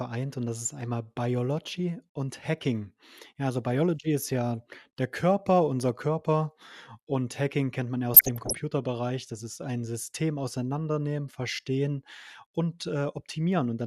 vereint und das ist einmal Biology und Hacking. Ja, also Biology ist ja der Körper, unser Körper und Hacking kennt man ja aus dem Computerbereich. Das ist ein System auseinandernehmen, verstehen und äh, optimieren und dann